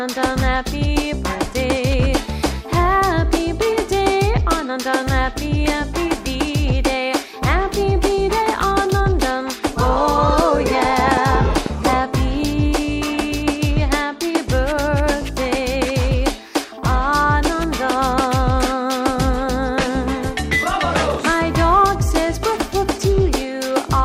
Anandan, happy birthday. Happy birthday, Anandan, happy, happy